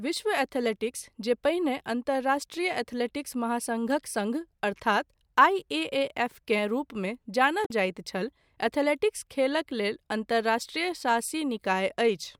विश्व एथलेटिक्स, जे पहिने अन्तर्राष्ट्रीय एथलेटिक्स महासङ्घक सङ्घ अर्थात आई.ए.ए.एफ केँ रूपमे जानल जाइत छल एथलेटिक्स खेलक लेल अन्तर्राष्ट्रीय शासी निकाय अछि।